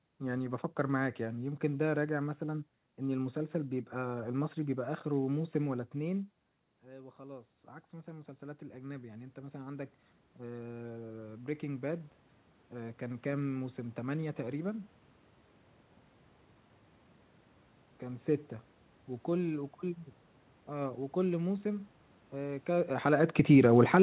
يعني بفكر معاك يعني يمكن ده راجع مثلا ان المسلسل بيبقى المصري بيبقى اخره موسم ولا اتنين آه، وخلاص عكس مثلا المسلسلات الاجنبي يعني انت مثلا عندك آه بريكنج باد آه كان كام موسم تمانية تقريبا كان ستة وكل وكل اه وكل موسم آه، كا- حلقات كتيرة والحلقة